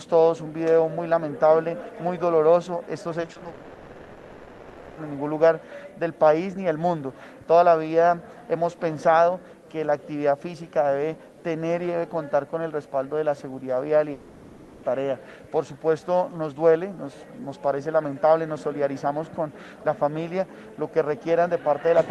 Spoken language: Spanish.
todos un video muy lamentable, muy doloroso. Estos hechos no ningún lugar del país ni del mundo. Toda la vida hemos pensado que la actividad física debe tener y debe contar con el respaldo de la seguridad vial y tarea. Por supuesto nos duele, nos, parece lamentable, nos solidarizamos con la familia, lo que requieran de parte del